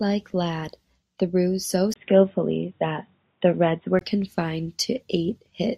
lad threw so skillfully that...the Reds were confined to eight